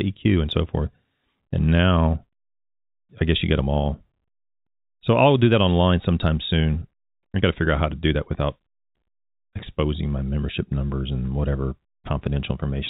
JEQ and so forth, and now I guess you get them all. So I'll do that online sometime soon. I got to figure out how to do that without exposing my membership numbers and whatever confidential information.